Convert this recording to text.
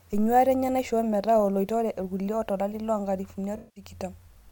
Enyuata enye naishoo metaa oloitore irkulie tolari le 2020